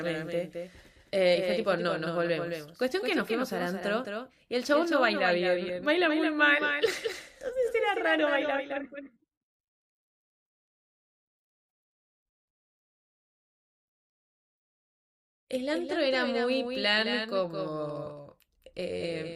claramente. Eh, y fue tipo, no, nos volvemos. Cuestión que nos fuimos al antro y el chabón no baila bien, baila muy mal. Entonces era raro bailar con él. El antro era muy plan como eh,